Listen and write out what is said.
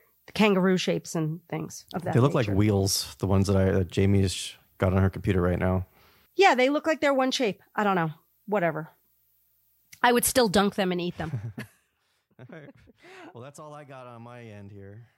kangaroo shapes and things of that. They look nature. like wheels, the ones that I that Jamie's got on her computer right now. Yeah, they look like they're one shape. I don't know. Whatever. I would still dunk them and eat them. all right. Well, that's all I got on my end here.